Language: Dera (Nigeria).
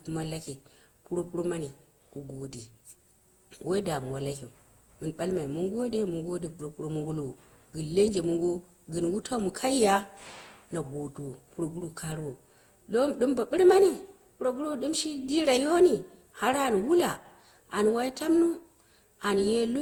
kumat laki puropuro mani ku doge. Woi damuwa lakiu, aku ɓalmai, mun gode mun gode puropuro mani lowo gɨn lenje mongo gɨ wutau mɨ kai ya na gudi low mɨ ɗɨm ɓɨrmani puroguro shi dira yoni, har an wula an wai tamno an ye